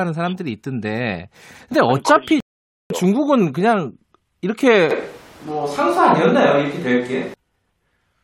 하는 사람들이 있던데, 근데 어차피 중국은 그냥 이렇게 뭐 상수 아니었나요? 이렇게 될 게?